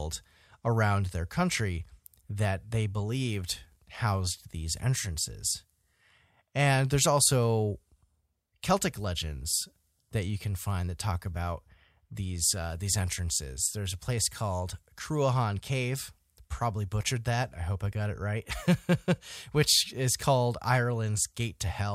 around their country that they believed housed these entrances. And there's also Celtic legends that you can find that talk about these uh, these entrances. There's a place called Cruachan Cave. Probably butchered that. I hope I got it right. Which is called Ireland's Gate to Hell,